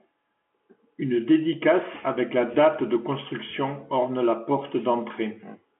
Une dédicace avec la date de construction orne la porte d'entrée.